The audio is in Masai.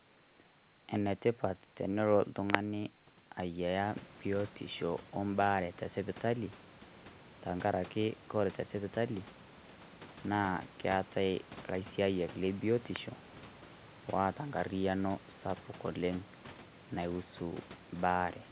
Enetipaat tenoo ltung'ani aiyaa biotisho o baare te sipitali, tang'araki kore te sipitali naa keatai laishaayak le biotisho oata nkariano sapuk oleng naihusu baare.